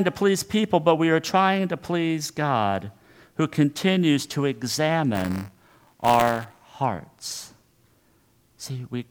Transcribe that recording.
to please people, but we are trying to please God who continues to examine our hearts. See, we